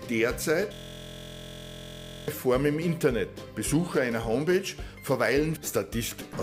derzeit Werbeform im Internet. Besucher einer Homepage verweilen statistisch,